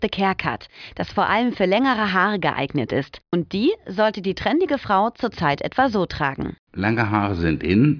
The Care Cut, das vor allem für längere Haare geeignet ist. Und die sollte die trendige Frau zurzeit etwa so tragen. Lange Haare sind in,